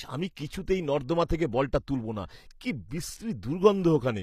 আমি কিছুতেই নর্দমা থেকে বলটা তুলবো না। কি বিশ্রী দুর্গন্ধ ওখানে।